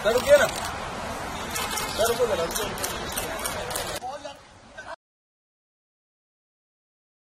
sir रुकिए ना sir रुको जरा